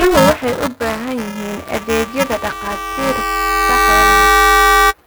waxay u baahan yihiin adeegyada dhakhaatiirta xoolaha.